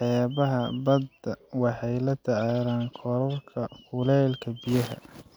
xeebaha badda waxay la tacaalaan kororka kuleylka biyaha.